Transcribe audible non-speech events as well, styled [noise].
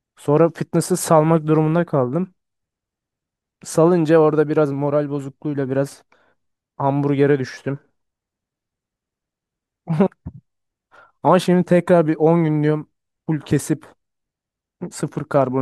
Sonra fitness'ı salmak durumunda kaldım. Salınca orada biraz moral bozukluğuyla biraz hamburgere düştüm. [laughs] Ama şimdi tekrar bir 10 gün diyorum full kesip sıfır